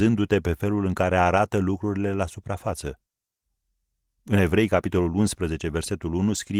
bazându-te pe felul în care arată lucrurile la suprafață. În Evrei, capitolul 11, versetul 1, scrie